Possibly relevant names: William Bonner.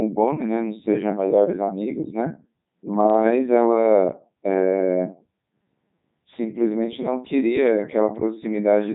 o Bonnie, né? Não sejam melhores amigos, né? Mas ela é, simplesmente não queria aquela proximidade